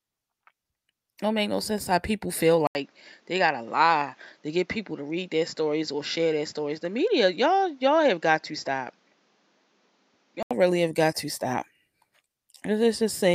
Don't make no sense how people feel like they gotta lie to get people to read their stories or share their stories. The media, y'all, y'all have got to stop. Y'all really have got to stop. Let's just say